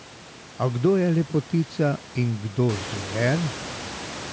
A kdo je lepotica in kdo zver?